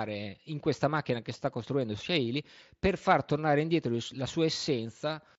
in questa macchina che sta costruendo Shaili per far tornare indietro la sua essenza